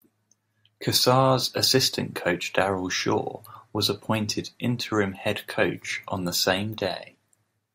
Cassar's assistant coach Daryl Shore was appointed interim head coach on the same day.